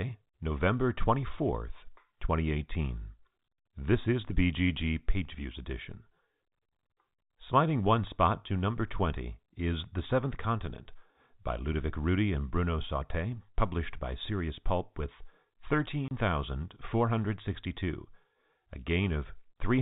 November 24th, 2018. This is the BGG Page Views edition. Sliding one spot to number 20 is The Seventh Continent by Ludovic Roudy and Bruno Sautter, published by Serious Poulp with 13,462, a gain of